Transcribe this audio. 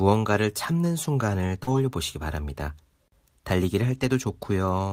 무언가를 참는 순간을 떠올려 보시기 바랍니다. 달리기를 할 때도 좋고요.